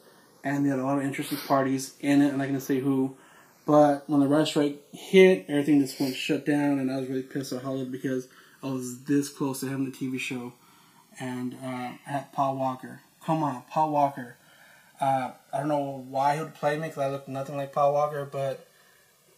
and they had a lot of interesting parties in it. I'm not gonna say who, but when the rush rate hit, everything just went shut down, and I was really pissed at Hollywood because I was this close to having a TV show, and uh, I had Paul Walker. Come on, Paul Walker. Uh, I don't know why he would play me because I looked nothing like Paul Walker, but